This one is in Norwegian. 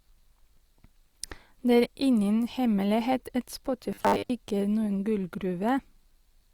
- Det er ingen hemmelighet at Spotify ikke er noen gullgruve.